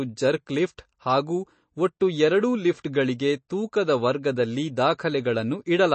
jerk lift ಹಾಗೂ ಒಟ್ಟು ಎರಡೂ ಲಿಫ್ಟ್ಗಳಿಗೆ ತೂಕದ ವರ್ಗದಲ್ಲಿ ದಾಖಲೆಗಳನ್ನು